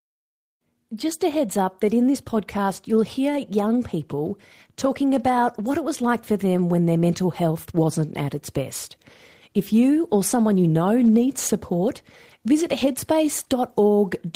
Just a heads up that in this podcast, you'll hear young people talking about what it was like for them when their mental health wasn't at its best. If you or someone you know needs support, visit headspace.org.au,